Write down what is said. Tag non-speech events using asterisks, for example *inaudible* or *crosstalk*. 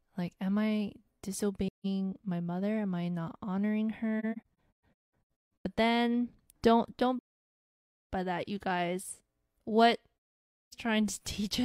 Like, am I disobeying my mother? Am I not honoring her? But then don't don't by that, you guys. What trying to *laughs* teach